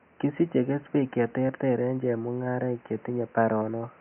Kisiche keswek cheterter en chemungaraik chetinye baronok